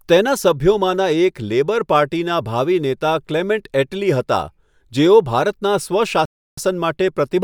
તેના સભ્યોમાંના એક લેબર પાર્ટીના ભાવિ નેતા ક્લેમેન્ટ એટલી હતા, જેઓ ભારતના સ્વ શાસન માટે પ્રતિબદ્ધ